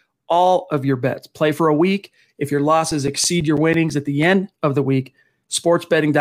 all of your bets. Play for a week. If your losses exceed your winnings at the end of the week, sportsbetting.com